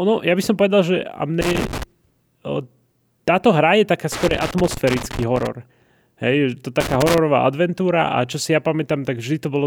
ono, ja by som povedal, že Amné táto hra je taká skore atmosférický horor. Hej, to taká hororová adventúra a čo si ja pamätám, tak vždy to bolo